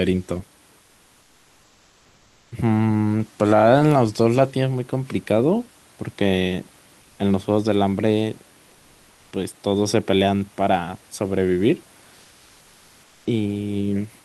laberinto. Mm, pues la verdad, en los dos la tienes muy complicado, porque en los Juegos del Hambre, pues, todos se pelean para sobrevivir. y